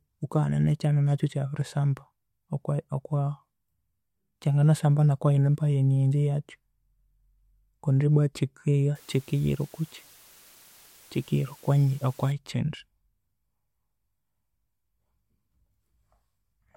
ghukabana nekyana nakyu akya birisamba okwa okwa kyanganasamba nokwa yindi embaya nyighenzi yakyu kundi ibwa kikigha kikighira okwa oku kindi.